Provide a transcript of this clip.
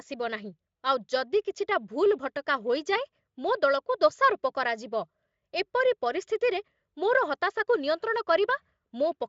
ଆସିବନାହିଁ, ଆଉ ଯଦି କିଛି ଭୁଲ୍‌ଭଟକା ହୋଇଯାଏ ମୋ ଦଳକୁ ଦୋଷାରୋପ କରାଯିବ, ଏପରି ପରିସ୍ଥିତିରେ ମୋର ହତାଶାକୁ ନିୟନ୍ତ୍ରଣ କରିବା ମୋ